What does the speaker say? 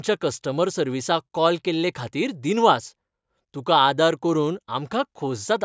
आमच्या कस्टमर सर्विसाक कॉल केल्ले खातीर दिनवास. तुका आदार करून आमकां खोस जाता.